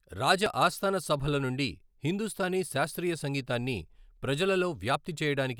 రాజ ఆస్థానసభల నుండి హిందుస్తానీ శాస్త్రీయ సంగీతాన్ని ప్రజలలో వ్యాప్తి చేయడానికి